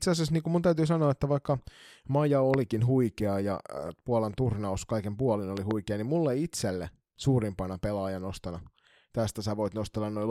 itse asiassa niin kuin mun täytyy sanoa, että vaikka Maja olikin huikea ja Puolan turnaus kaiken puolin oli huikea, niin mulle itselle suurimpana pelaajan nostana tästä sä voit nostella noin